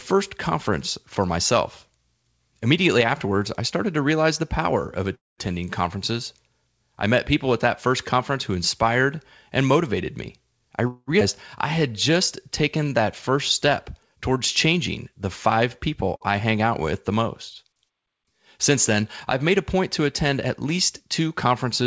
first conference for myself. Immediately afterwards, I started to realize the power of attending conferences. I met people at that first conference who inspired and motivated me. I realized I had just taken that first step towards changing the five people I hang out with the most. Since then, I've made a point to attend at least two conferences